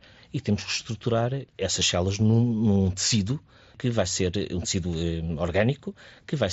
e temos que estruturar essas células num, num tecido que vai ser eh, um tecido eh, orgânico, que vai